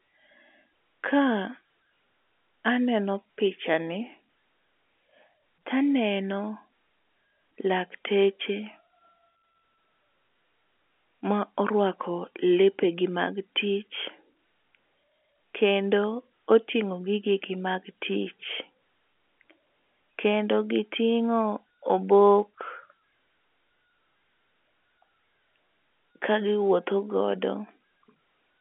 Ka aneno pichani, taneno lakteche ma orwako lepegi mag tich, kendo oting'o gigegi mag tich ,kendo giting'o obok kagiwuotho godo